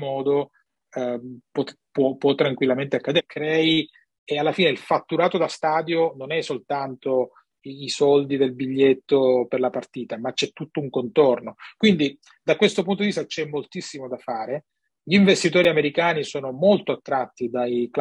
modo eh, pot- può, può, tranquillamente accadere. Crei e alla fine il fatturato da stadio non è soltanto i, i soldi del biglietto per la partita, ma c'è tutto un contorno. Quindi da questo punto di vista c'è moltissimo da fare. Gli investitori americani sono molto attratti dai